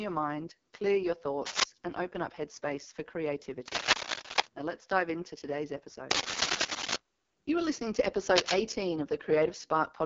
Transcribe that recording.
your mind, clear your thoughts, and open up headspace for creativity. Now let's dive into today's episode. You are listening to episode 18 of the Creative Spark